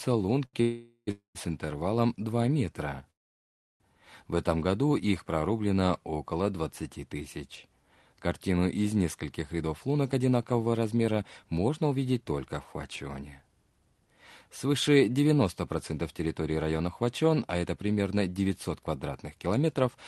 лунки с интервалом 2 метра. В этом году их прорублено около 20 тысяч. Картину из нескольких рядов лунок одинакового размера можно увидеть только в Фачоне. Свыше 90% территории района Хвачон, а это примерно 900 квадратных километров,